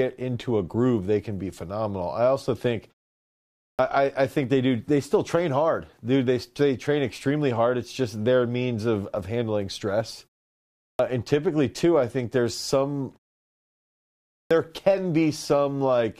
get into a groove, they can be phenomenal. I also think. I, I think they do. They still train hard, dude. They they train extremely hard. It's just their means of of handling stress, uh, and typically too. I think there's some. There can be some like